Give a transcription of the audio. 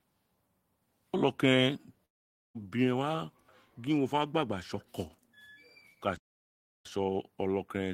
onokeren obiren wa gin o fe gba gba tse oko o ka tse onokeren ti o